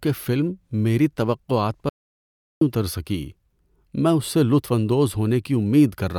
کہ فلم میری توقعات پر اتر سکی۔ میں اس سے لطف اندوز ہونے کی امید کر